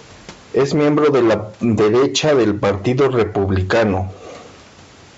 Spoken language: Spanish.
es miembro de la derecha del partido republicano.